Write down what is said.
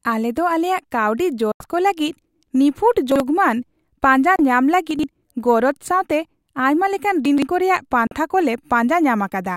ᱟᱞᱮ ᱫᱚ ᱟᱞᱮᱭᱟᱜ ᱠᱟᱹᱣᱰᱤ ᱡᱚᱥᱠᱚ ᱞᱟᱹᱜᱤᱫ ᱱᱤᱯᱷᱩᱴ ᱡᱳᱜᱢᱟᱱ ᱯᱟᱸᱡᱟ ᱧᱟᱢ ᱞᱟᱹᱜᱤᱫ ᱜᱚᱨᱚᱡ ᱥᱟᱶᱛᱮ ᱟᱭᱢᱟ ᱞᱮᱠᱟᱱ ᱨᱤᱱ ᱠᱚ ᱨᱮᱭᱟᱜ ᱯᱟᱱᱛᱷᱟ ᱠᱚ ᱞᱮ ᱯᱟᱸᱡᱟ ᱧᱟᱢ ᱟᱠᱟᱫᱟ